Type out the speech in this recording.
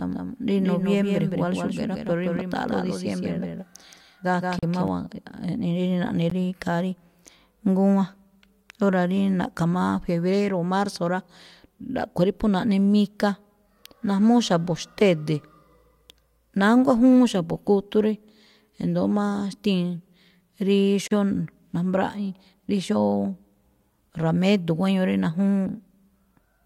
Rí noviembre juwalóꞌ xúge̱ꞌ rá, pero rí ma̱ta̱ꞌa̱ꞌlóꞌ diciembre rá, gakhe̱ máwáa eꞌne rí naꞌne rí ikhaa rí ngúwán. Óra̱ rí na̱ꞌkha̱ má febrero, marzo rá, a̱ꞌkhue̱n rí phú naꞌne mika, najmúú xa̱bo̱ xtéde̱, nánguá júwúún xa̱bo̱ kutóon, rí e̱ndo̱ó má xtíin rí xóo nambráꞌii̱n, rí xóo ra̱médo̱ gueño rí najúwúu̱n.